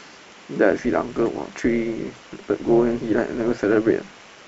then I see the uncle !wah! three third goal then he like never ah